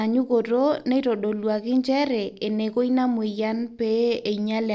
neitodoluaki njere eneiko ina mweyian pee einyal